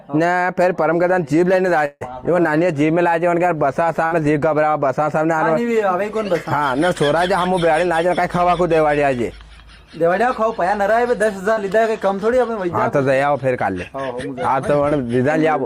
ने फिर परम दान जीप लेने जा वो नानिया जीप में ला जे उनके बसा सा में जीप घबरा बसा सामने आने कौन बसा हां ने छोरा जे हम बेड़ी ला जे काई खावा को देवाड़ी आजे देवाड़ी खाओ पया न रहा दस हजार लीधा कम थोड़ी अपने वही हां तो जाओ फिर काल ले हां तो वन